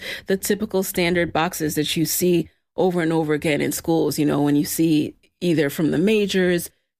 the typical standard boxes that you see over and over again in schools. You know, when you see either from the majors